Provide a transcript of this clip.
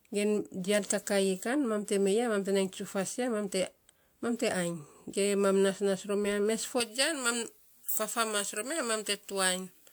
ge jian kakaii kan mam te mei ya, mam te nai tsufas ya, mam mam te mam te ainy, ge mam nasnas rom ya, mes fo jian mam fafamas rom ya, mam te tuwan,